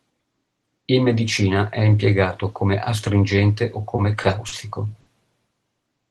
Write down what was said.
In medicina è impiegato come astringente o come caustico.